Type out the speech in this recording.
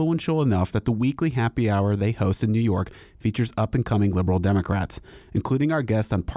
influential enough that the weekly happy hour they host in New York features up and coming liberal Democrats, including our guest on part